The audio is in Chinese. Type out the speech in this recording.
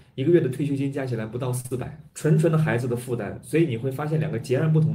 一个月的退休金加起来不到四百，纯纯的孩子的负担。所以你会发现两个截然不同